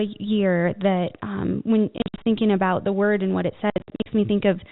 a year that, um, when in just thinking about the word and what it says, it makes me think of